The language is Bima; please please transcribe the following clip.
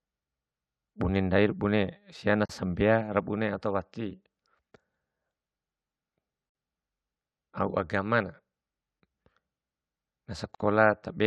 bune ndair bune, sia na sambea ra bune ato wati, au agaman, nasakolah